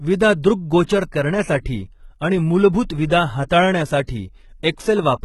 विदा दृक्गोचर करण्यासाठी आणि मूलभूत विदा हाताळण्यासाठी एक्सेल